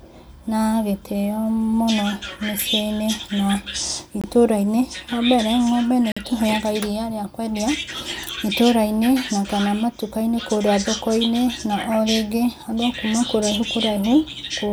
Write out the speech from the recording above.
na gĩtĩo mũno mĩciĩ-inĩ na itũũra-inĩ. Wa mbere ngo'ombe nĩ ĩtũheaga iria rĩa kwendia itũũra-inĩ na kana matuka-inĩ kũũrĩa thoko-inĩ, na o rĩngĩ, andũ a kuma kũraihu kũraihu